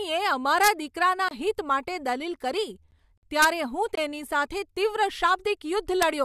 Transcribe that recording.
અમારા દીકરાના હિત માટે દલીલ કરી ત્યારે હું તેની સાથે તીવ્ર શાબ્દિક યુદ્ધ લડ્યો.